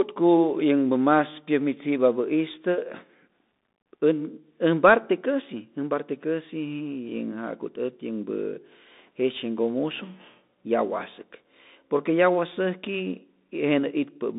ku'tkuu yänhpä mas pyämitzi'papä'istä, än äj mpartekäsi äj mpartekäsiiii yänh ja'ku't ät yänhpä jejtzye nkomusu yawasäk, por que yawasäjki jenä itpä'